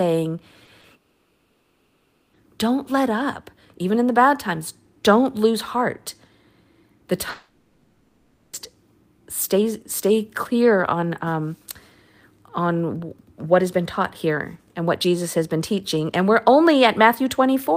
saying, don't let up. Even in the bad times, don't lose heart the time just stay stay clear on um, on what has been taught here and what Jesus has been teaching. And we're only at Matthew 24